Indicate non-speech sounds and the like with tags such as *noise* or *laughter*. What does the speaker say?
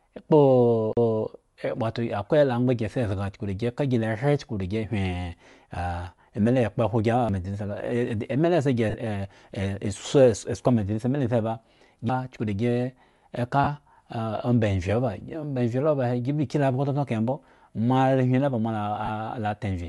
wato akwe ela amgba gi sizga chuku da gi eka gi la hre chuku da gi hyen ah emela ya kpohwo gi a amajalisa lo a emela sa gi *hesitation* so esko amajalisa milo si eba, gi chuku da gi eka ah omba envhye oba, omba envhye la oba he gi eba kyu lo abhgo totno eka hembo. mo arehwin la ba mola ah la ta enrhy